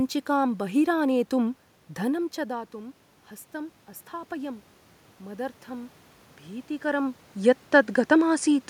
स्वसञ्चिकां बहिरानेतुं धनं च दातुं हस्तम् अस्थापयम्। मदर्थं भीतिकरं यत् तत् गतम् आसीत्!